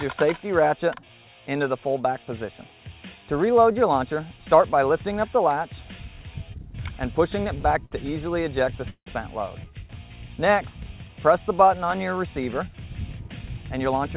your safety ratchet into the full back position. To reload your launcher, start by lifting up the latch and pushing it back to easily eject the spent load. Next, press the button on your receiver and your launcher